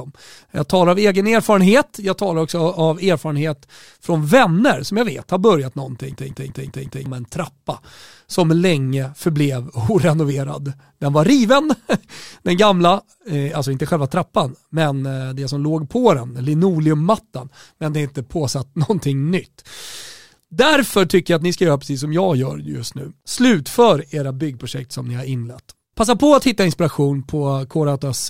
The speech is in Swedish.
dem. Jag talar av egen erfarenhet, jag talar också av erfarenhet från vänner som jag vet har börjat någonting. hemma en trappa som länge förblev orenoverad. Den var riven, den gamla, eh, alltså inte själva trappan, men eh, det som låg på den, linoleummattan, men det är inte påsatt någonting nytt. Därför tycker jag att ni ska göra precis som jag gör just nu. Slutför era byggprojekt som ni har inlett. Passa på att hitta inspiration på Korautas